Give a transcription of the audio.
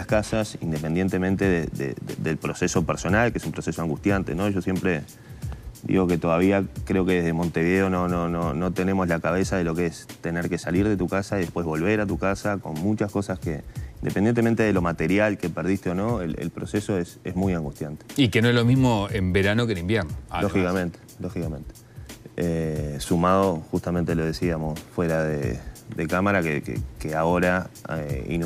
casas, independientemente del proceso personal, que es un proceso angustiante, ¿no? Yo siempre digo que todavía creo que desde Montevideo no, no, no, no tenemos la cabeza de lo que es tener que salir de tu casa y después volver a tu casa con muchas cosas que independientemente de lo material que perdiste o no, el, proceso es, muy angustiante. Y que no es lo mismo en verano que en invierno. Lógicamente, lógicamente. Eh, sumado, justamente lo decíamos fuera de, cámara, que, ahora eh,